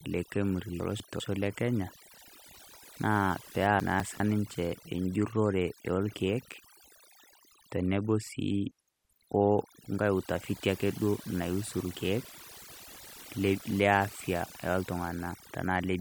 le KEMRI tolosho le Kenya, naa peas naa ninche ejurrore orkeek, tenebo si onkae utafiti ake duo nausu irkeek, le afya oltung'anak. Tenaa le